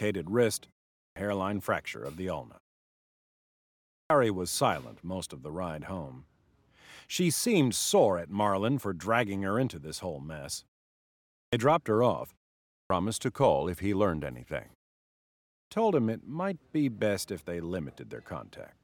wrist hairline fracture of the ulna. Carrie was silent most of the ride home. She seemed sore at Marlin for dragging her into this whole mess. they dropped her off, promised to call if he learned anything. told him it might be best if they limited their contact.